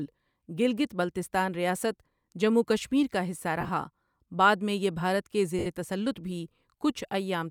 گلگت بلتستان ریاست جموں و کشمیر کا حصہ رہا بعد میں یہ بھارت کے زیر تسلط بھی کچھ ایام